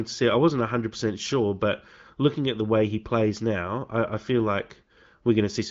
to see. I wasn't 100 percent sure, but looking at the way he plays now, I, I feel like we're going to see some